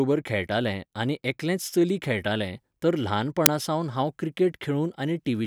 बरोबर खेळटालें आनी एकटेंच चली खेळटालें, तर ल्हानपणासावन हांव क्रिकेट खेळून आनी टिवीचेर